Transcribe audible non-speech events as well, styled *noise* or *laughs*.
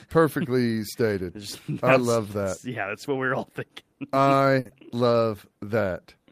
perfectly stated. *laughs* I love that. Yeah, that's what we are all thinking. I *laughs* love that.